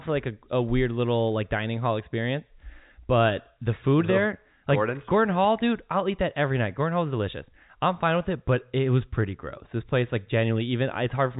for like a, a weird little like dining hall experience, but the food there like Gordon's? Gordon Hall, dude, I'll eat that every night. Gordon Hall is delicious. I'm fine with it, but it was pretty gross. This place, like genuinely, even it's hard for